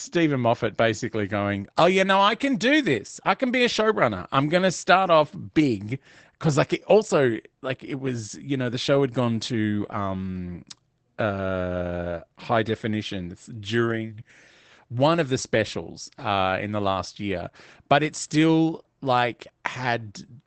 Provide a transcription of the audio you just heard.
Steven Moffat basically going, "Oh yeah, no, I can do this. I can be a showrunner. I'm going to start off big." Because like it also like it was you know the show had gone to um, uh, high definition during one of the specials uh, in the last year, but it still like had